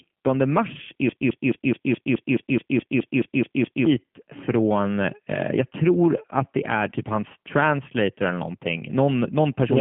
19 mars i tweet från, eh, jag tror att det är typ hans translator eller någonting, någon, någon person